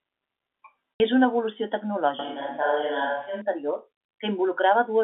És una evolució tecnològica de la generació anterior, que involucrava dues